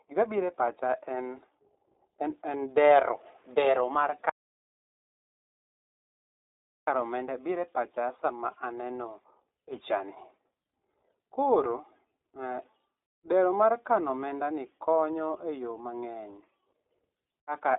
gima biro e pacha en en dero, dero mar kano omenda biro e pacha saa ma neno pichano. Koro dero mar kano omendani konyo e yo mang'eny kaka